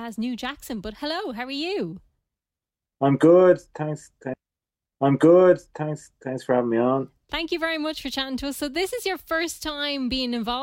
as New Jackson. But hello, how are you? I'm good. Thanks. Thanks for having me on. Thank you very much for chatting to us. So, this is your first time being involved